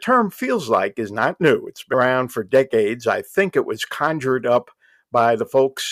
term feels like is not new. It's been around for decades. I think it was conjured up by the folks